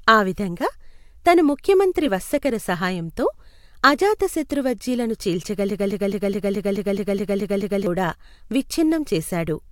ఆ విధంగా, తన ముఖ్యమంత్రి వస్సకర సహాయంతో, అజాతశత్రు వజ్జీలను చీల్చగలిగి, కూడా విచ్ఛిన్నం చేశాడు.